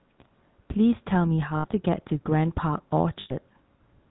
please tell me how to get to Grand Park Orchard